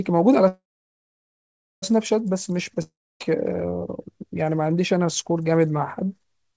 موجود على سناب شات بس مش بستريك آه، يعني ما عنديش انا سكور جامد مع حد